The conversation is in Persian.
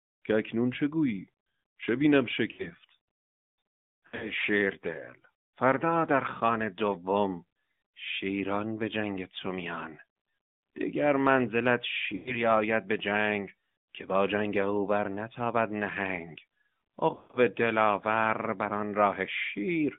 که اکنون چه گویی چه بینم شگفت ای دل فردا در خانه دوم شیران به جنگ تو میان دیگر منزلت شیر یاید به جنگ که با جنگ او بر نتابد نهنگ اقاب دلاور بر آن راه شیر